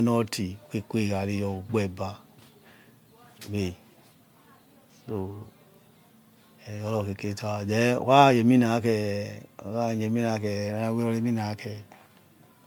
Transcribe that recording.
oti ugui garri your who gbe eba then ukaye minakhe yemimakhe abowero khe.